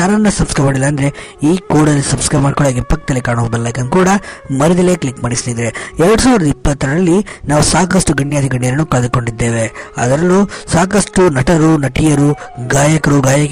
ಚಾನಲ್ನ ಸಬ್ಸ್ಕ್ರೈಬ್ ಮಾಡಿಲ್ಲ ಅಂದರೆ ಈ ಕೂಡಲೇ ಸಬ್ಸ್ಕ್ರೈಬ್ ಮಾಡ್ಕೊಳ್ಳೋಕೆ ಪಕ್ಕದಲ್ಲಿ ಕಾಣೋ ಬೆಲ್ಲೈಕನ್ ಕೂಡ ಮರದಲ್ಲೇ ಕ್ಲಿಕ್ ಮಾಡಿ ಸ್ನೇಹಿತರೆ ಎರಡು ಸಾವಿರದ ಇಪ್ಪತ್ತರಲ್ಲಿ ನಾವು ಸಾಕಷ್ಟು ಗಣ್ಯಾದಿ ಗಣ್ಯರನ್ನು ಕಳೆದುಕೊಂಡಿದ್ದೇವೆ ಅದರಲ್ಲೂ ಸಾಕಷ್ಟು ನಟರು ನಟಿಯರು ಗಾಯಕರು ಗಾಯಕಿರು